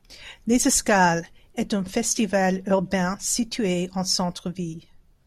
Les Escales, est un festival urbain situé en centre ville.